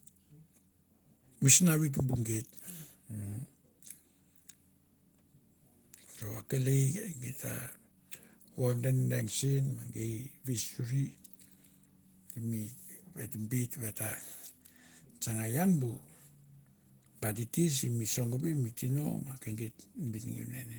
mi snavi bu tumbu geit umm so akelei geit ta vor deng deng sen ma gei ves suri mi vet bet ata tsanga ian bu ba titir simi songovi mi tino ma ke geit benengeu enen